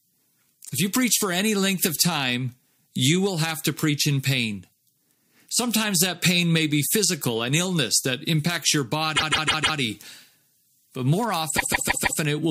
If you preach for any length of time, you will have to preach in pain. Sometimes that pain may be physical, an illness that impacts your body, but more often it will